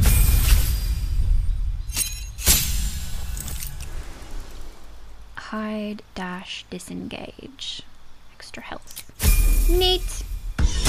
hide dash disengage. Extra health. Neat!